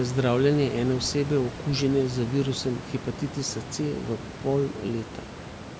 zdravljenje ene osebe okužene z virusom hepatitisa C v pol leta.